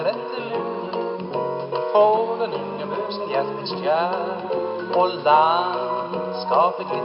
rätte luren får den unge musen hjärtets kärr och landskapet